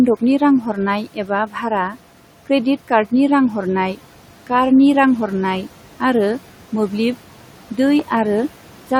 बन्धकनि रां हरनाय एबा भारा, क्रेडिट कार्डनि रां हरनाय, कारनि रां हरनाय, आरो मोब्लिब, दै आरो